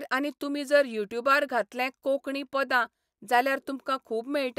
आनी तुमी जर युट्युबार घातले 'कोंकणी पदां', जाल्यार तुमकां खूब मेळटलीं.